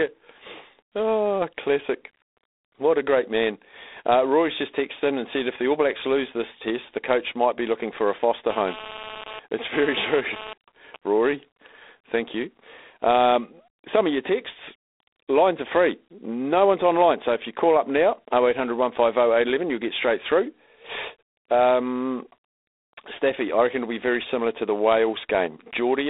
Oh, classic. What a great man. Uh, Roy's just texted in and said if the All Blacks lose this test, the coach might be looking for a foster home. It's very true. Rory, thank you. Um, some of your texts, lines are free. No one's online. So if you call up now, 0800 150 811, you'll get straight through. Um, Steffi, I reckon it'll be very similar to the Wales game. Jordie